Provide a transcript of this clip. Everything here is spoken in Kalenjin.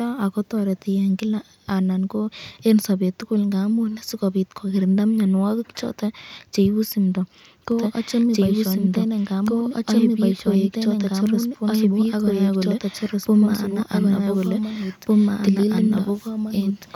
akotoreti eng Kila anan ko eng sabet tukul ngamun sikobit kokirinda mnyanwakik choton cheibu simdo, ko achame boisyoniteni ngamun ae bik koek choton che responsible akonai kole bo maana anan bo kamanut tililindo eng